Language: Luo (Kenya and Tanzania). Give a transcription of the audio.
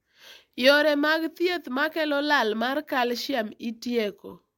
Yore mag thieth makelo lal mar calcium itieko.